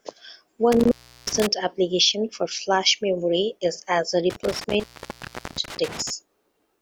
One application for flash memory is as a disks.